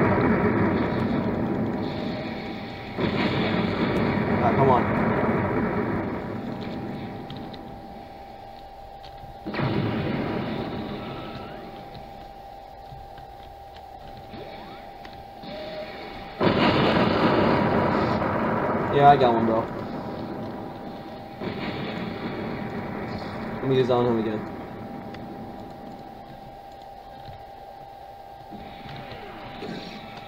Yeah, I got one, bro. Let me use on him again.